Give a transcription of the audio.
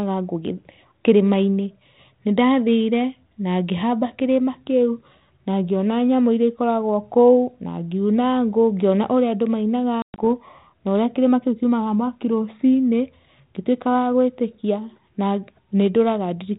ngũ kĩrĩmainĩ. Nĩndathire na ngĩhamba kĩrĩma kĩũ na ngĩona nyamũ irĩa ikoragwa kũu na ngiũna ngũ, na ngĩona ũrĩa maũnaga ngũ na ũrĩa kĩrĩma kĩũ kĩũmaga mwaki rũcinĩ, ngĩtuĩka wa gwĩtĩkia na nĩndũraga